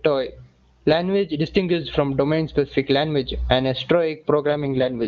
"toy" language is distinguished from domain-specific languages and esoteric programming